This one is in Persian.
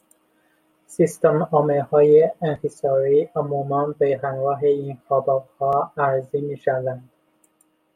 سیستمعاملهای انحصاری عموماً به همراه این حبابها عرضه میشوند